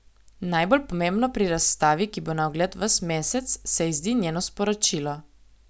Najbolj pomembno pri razstavi, ki bo na ogled ves mesec, se ji zdi njeno sporočilo.